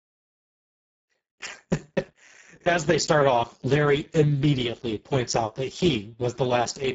As they start off, Larry immediately points out that he was the last